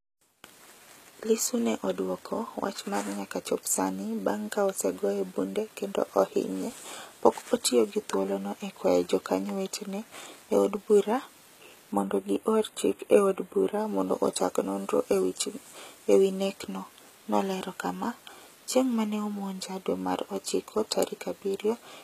Lissu ne odwoko wach mar nyaka chop sani bang' ka osegoye bunde kendo ohinye, pok otiyo gi thuolo no e kwayo jokanyo wetene e od bura mondo gi or chik e od bura mondo ochak nonro e wi nekno, nolero kam:"Chieng' ma ne omonja dwe mar achiko tarik abirio